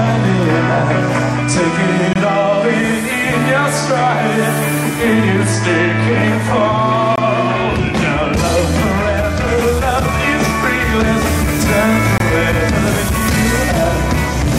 love forever, love is Time forever, you